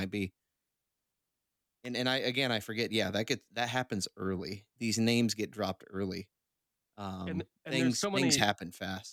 be. And, and I, again, I forget. Yeah, that gets, that happens early. These names get dropped early. Um, and, and things so many, things happen fast.